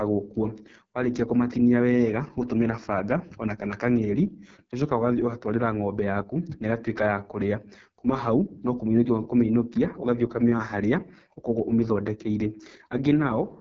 kuo. Warĩkia kũmatinia wega gũtũmĩra banga ona kana kangeri, nĩ ũcokaga ũgatwarĩra ng'ombe yaku na ĩgatuĩka ya kũrĩa. Kuma hau, no kũmĩinũkia ũkũmĩinũkia, ũgathiĩ ũkamĩoha harĩa ũkoragwo ũmĩthondekeire. Angĩ nao